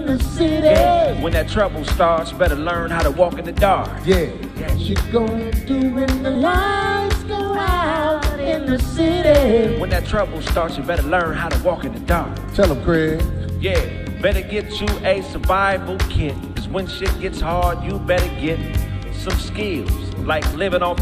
the city. Yeah. When that trouble starts, better learn how to walk in the dark. Yeah. yeah. you gonna do when the lights go out in the city? When that trouble starts, you better learn how to walk in the dark. Tell them, Kraig. Yeah. Better get you a survival kit. Cause when shit gets hard, you better get some skills, like living off